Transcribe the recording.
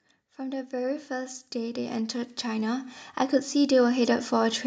from the very first day they entered China I could see they were headed for a